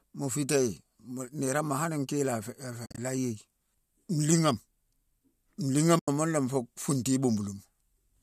mu fiita yi mu-niiroma han nkila afé-afé, i la yéye. Nliighama, nliighama muna nfu fuutu ibombolima.